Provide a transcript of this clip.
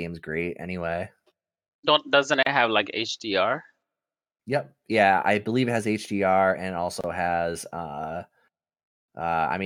game's great anyway. Don't doesn't it have like HDR? Yep. Yeah, I believe it has HDR and also has. Uh, uh, I mean,